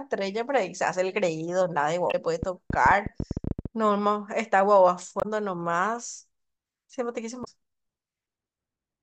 estrella, pero ahí se hace el creído, nadie guau, le puede tocar. No, no, está guau afuera nomás. Simpaticísimo más.